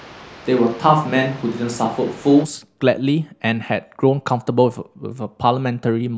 they were tough men who didn't suffer fools gladly and had grown comfortable with with a parliamentary